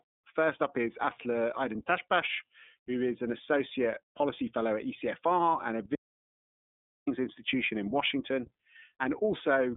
First up is Asli Aydintasbas, who is an associate policy fellow at ECFR and a visiting Brookings Institution in Washington. And also